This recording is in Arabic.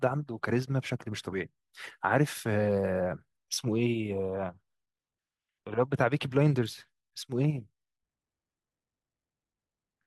ده عنده كاريزما بشكل مش طبيعي عارف آه اسمه ايه آه الواد بتاع بيكي بلايندرز اسمه ايه